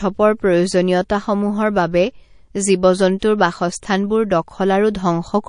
প্ৰয়োজনীয়তাসমূহৰ বাবে জীৱ জন্তুৰ বাসস্থানবোৰ দখল আৰু ধ্বংস